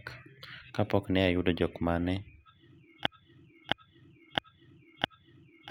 kapok ne ayudo jok mane usona